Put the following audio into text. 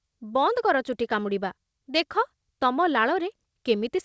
ବନ୍ଦକର ଚୁଟି କାମୁଡ଼ିବା । ଦେଖ ତମ ଲାଳରେ କେମିତି